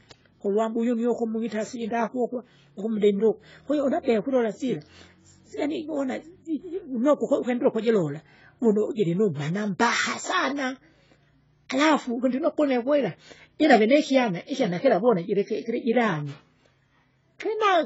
uruha mbuyuni uko muita sijui indakukwa, ukumudimile uko, kwahiyo unabea kulola sila, sisi yani una unoko ko ukendelea ukujilula, uno jiri numnana mbaha sana, alafu kundinokwa une wira, jilave nikyana ikyana kila vune jiriki kilijiramai, kina